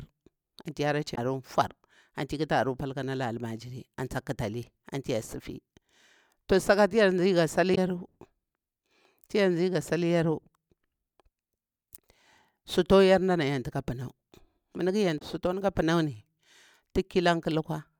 anti hara aru, nmurfa, anti ƙuti aru ƙah nah almajiri. Anti tah katai, anti yar sifi ya. Toh sakati yar nzi gah saliya ru, ti yar nzi ga saliyaru, store yaru ndana yauta kah panau, mah nda kau yauti storemi kah panawni, ti kilau ƙu lukwa,